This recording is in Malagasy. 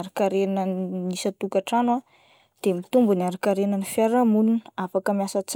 hari-karenan'ny isan-tokatrano ah de mitombo ny hari-karenan'ny fiarahamonina, afaka miasa